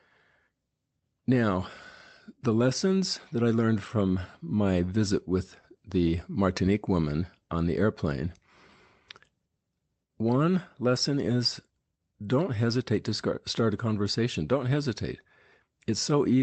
Now, the lessons that I learned from my visit with the Martinique woman on the airplane one lesson is don't hesitate to start a conversation. Don't hesitate. It's so